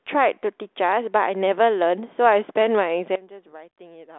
tried to teach us but I never learnt so I spend my exams just writing it